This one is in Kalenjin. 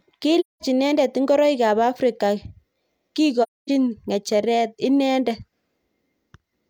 Kilach inendet ngoroik ab Afrika kikochin ngecheret inendet.